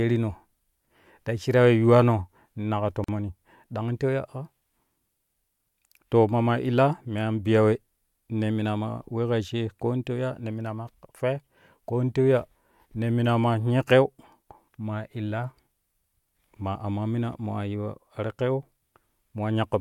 shaarino ta shirau ye yuuwano ne naƙa tomoni dang in teroi ya ah to mana illaa me an biye we ne minama wee kaa she koo in tewi ya ne minama fwe ko in tewi ya ne minama nyee ƙeu nyaƙƙoma